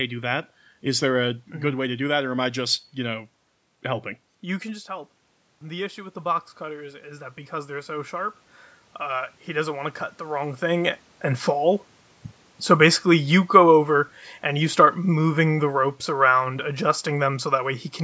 do that. Is there a mm-hmm. good way to do that, or am I just, you know, helping? You can just help. The issue with the box cutters is that because they're so sharp, uh, he doesn't want to cut the wrong thing and fall. So basically, you go over and you start moving the ropes around, adjusting them so that way he can